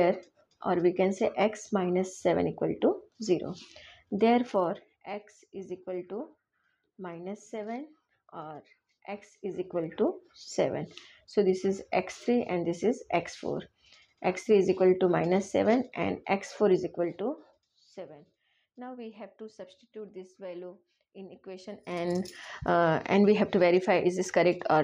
here or we can say x minus 7 equal to 0. Therefore x is equal to minus 7 or x is equal to 7. So this is x3 and this is x4. x3 is equal to minus 7 and x4 is equal to 7 now we have to substitute this value in equation and uh, and we have to verify is this correct or